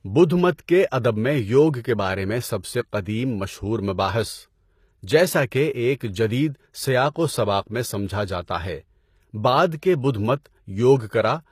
بدھ مت کے ادب میں یوگ کے بارے میں سب سے قدیم مشہور مباحث، جیسا کہ ایک جدید سیاق و سباق میں سمجھا جاتا ہے، بعد کے بدھ مت یوگکرا